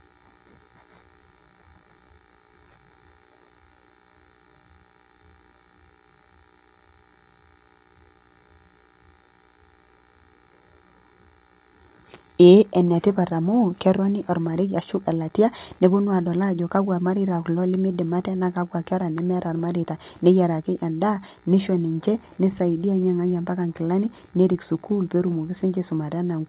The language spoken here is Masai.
eenetipat amu ketoni ormarei ashu elatia ,nepuonu adol ajo kakwa mareita kulo limidim ate naa kakwa kera nemeeta imareta neyiaraki edaa, nisho niche ninyang'aki ampaka kilani esukul pee etumoki sii ninche aisumata anaa